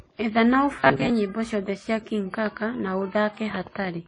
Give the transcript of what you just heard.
etha na ubange nyĩmbo cĩothe cĩa King kaka na ũthake hatari